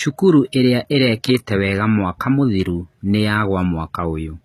Cukuru iria irekĩte wega mwaka mũthiru nĩyagua mwaka ũyũ